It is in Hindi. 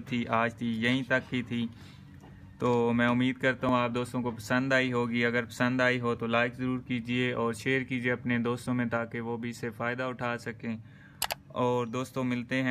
थी आज थी यहीं तक की थी तो मैं उम्मीद करता हूँ आप दोस्तों को पसंद आई होगी अगर पसंद आई हो तो लाइक ज़रूर कीजिए और शेयर कीजिए अपने दोस्तों में ताकि वो भी इसे फ़ायदा उठा सकें और दोस्तों मिलते हैं